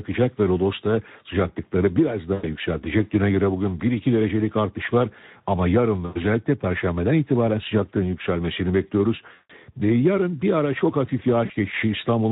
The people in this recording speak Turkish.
bırakacak ve Lodos'ta sıcaklıkları biraz yükseltecek. Düne göre bugün 1-2 derecelik artış var ama yarın ve özellikle perşembeden itibaren sıcaklığın yükselmesini bekliyoruz. Yarın bir ara çok hafif yağış geçişi İstanbul'un